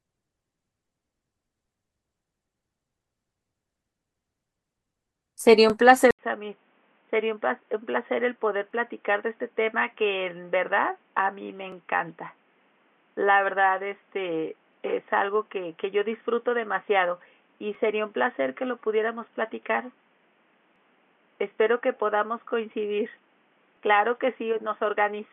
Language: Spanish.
Sería un placer, Samir. Sería un plas- un placer el poder platicar de este tema que en verdad a mí me encanta. La verdad, este es algo que, que yo disfruto demasiado y sería un placer que lo pudiéramos platicar. Espero que podamos coincidir. Claro que sí, nos organizamos